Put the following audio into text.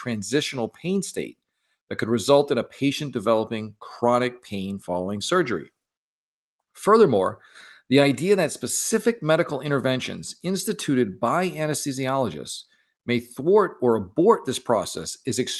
transitional pain state that could result in a patient developing chronic pain following surgery. Furthermore, the idea that specific medical interventions instituted by anesthesiologists may thwart or abort this process is